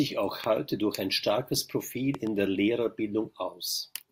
sich auch heute durch ein starkes Profil in der Lehrerbildung aus.